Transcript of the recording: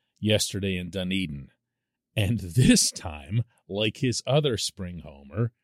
yesterday in Dunedin. And this time, like his other spring homer,